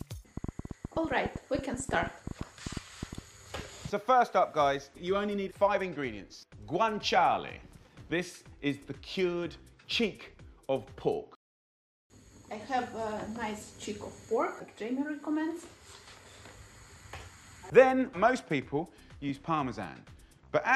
Right, we can start. So first up, guys, you only need five ingredients. Guanciale. This is the cured cheek of pork. I have a nice cheek of pork, like Jamie recommends. Then most people use Parmesan, but